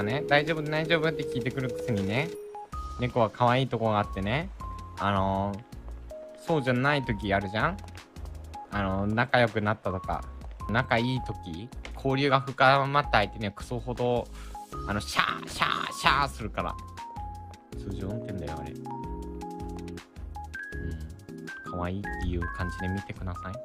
ね大丈夫大丈夫って聞いてくるくせにね猫は可愛いとこがあってねあのー、そうじゃない時あるじゃんあのー、仲良くなったとか仲いい時交流が深まった相手にはクソほどあのシャーシャーシャーするから通常運転だよあれうん可愛いっていう感じで見てください